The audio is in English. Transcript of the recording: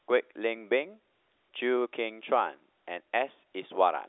Kwek Leng Beng Chew Kheng Chuan and S Iswaran